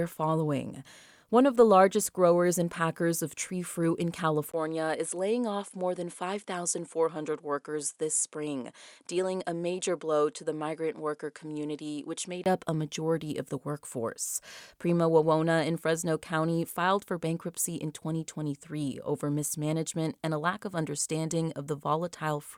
following. One of the largest growers and packers of tree fruit in California is laying off more than 5,400 workers this spring, dealing a major blow to the migrant worker community, which made up a majority of the workforce. Prima Wawona in Fresno County filed for bankruptcy in 2023 over mismanagement and a lack of understanding of the volatile fruit